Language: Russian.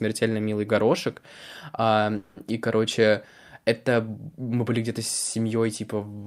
«Смертельно милый горошек». А, и, короче, это мы были где-то с семьей, типа,